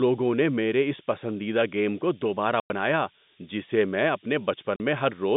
لوگوں نے میرے اس پسندیدہ گیم کو دوبارہ بنایا جسے میں اپنے بچپن میں ہر روز